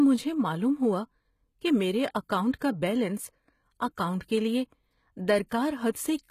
مجھے معلوم ہوا کہ میرے اکاؤنٹ کا بیلنس اکاؤنٹ کے لیے درکار حد سے